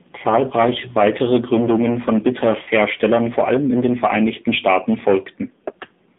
Zahlreiche weitere Gründungen von Bitters-Herstellern vor allem in den Vereinigten Staaten folgten.